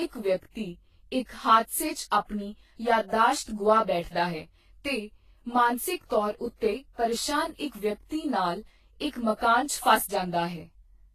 ਇੱਕ ਵਿਅਕਤੀ ਇੱਕ ਹਾਦਸੇ 'ਚ ਆਪਣੀ ਯਾਦਦਾਸ਼ਤ ਗੁਆ ਬੈਠਦਾ ਹੈ ਤੇ ਮਾਨਸਿਕ ਤੌਰ ਉੱਤੇ ਪਰੇਸ਼ਾਨ ਇੱਕ ਵਿਅਕਤੀ ਨਾਲ ਇੱਕ ਮਕਾਨ 'ਚ ਫਸ ਜਾਂਦਾ ਹੈ।